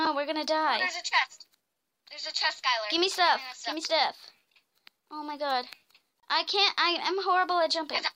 no, we're gonna oh, die. Oh, there's a chest. There's a chest, Skylar. Give me stuff. Give me stuff. Give me stuff. Oh my god. I can't. I, I'm horrible at jumping.